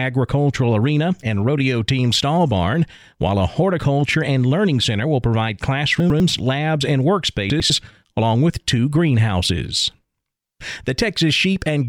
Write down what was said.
agricultural arena and rodeo team stall barn, while a horticulture and learning center will provide classrooms, labs, and workspaces, along with two greenhouses. The Texas Sheep and